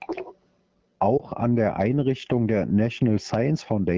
Auch an der Einrichtung der National Science Foundation